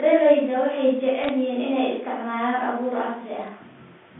Beeralayda waxay jecel yihiin inay isticmaalaan abuur casri ah.